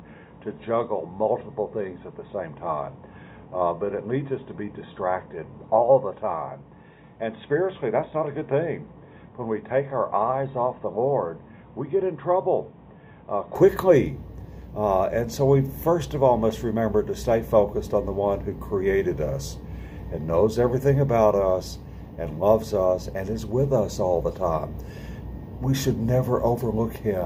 to juggle multiple things at the same time, uh, but it leads us to be distracted all the time. And spiritually, that's not a good thing. When we take our eyes off the Lord, we get in trouble uh, quickly uh, and so we first of all must remember to stay focused on the one who created us and knows everything about us and loves us and is with us all the time. We should never overlook him,